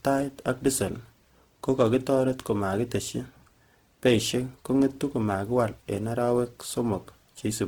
tait ak disel ko kokitorer komokitesyi beisiek kong'etu komakiwal en arawek somok cheisibu